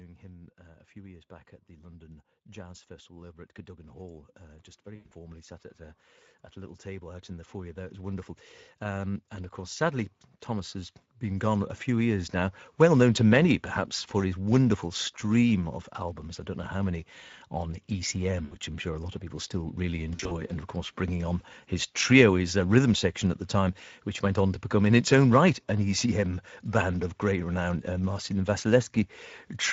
him uh, a few years back at the London Jazz Festival over at Cadogan Hall. Uh, just very informally sat at a, uh, at a little table out in the foyer there. It was wonderful. Um, and of course, sadly, Thomas has been gone a few years now, well known to many perhaps for his wonderful stream of albums. I don't know how many on ECM, which I'm sure a lot of people still really enjoy. And of course, bringing on his trio, his uh, rhythm section at the time, which went on to become in its own right an ECM band of great renown, uh, Marcin Wasilewski